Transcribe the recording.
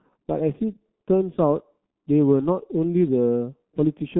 but as it turns out they were not the only politicians